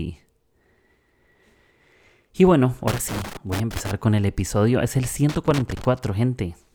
y... Y bueno, ahora sí, voy a empezar con el episodio. Es el 144, gente.